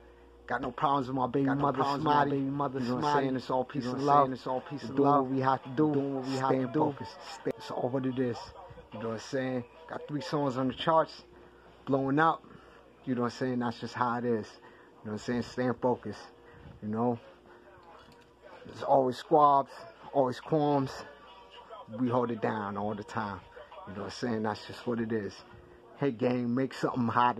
Got no problems with my baby mother, Smarty. You know what I'm saying? It's all peace and love. We're doing what we have to do. Staying focused. It's all what it is. You know what I'm saying? Got three songs on the charts. Blowing up. You know what I'm saying? That's just how it is. You know what I'm saying? Staying focused. You know? There's always squabs, always qualms. We hold it down all the time. You know what I'm saying? That's just what it is. Hey, gang, make something hotter